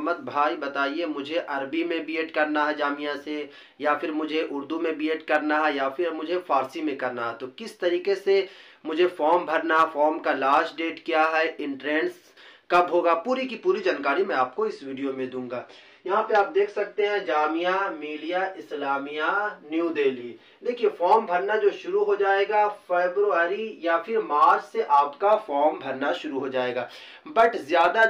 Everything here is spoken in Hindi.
मोहम्मद भाई बताइए मुझे अरबी में बी करना है जामिया से या फिर मुझे उर्दू में बी करना है या फिर मुझे फ़ारसी में करना है तो किस तरीके से मुझे फॉर्म भरना फॉर्म का लास्ट डेट क्या है इंट्रेंस कब होगा पूरी की पूरी जानकारी मैं आपको इस वीडियो में दूंगा यहाँ पे आप देख सकते हैं जामिया मिलिया इस्लामिया न्यू दिल्ली देखिए फॉर्म भरना जो शुरू हो जाएगा फरवरी या फिर मार्च से आपका फॉर्म भरना शुरू हो जाएगा बट ज़्यादा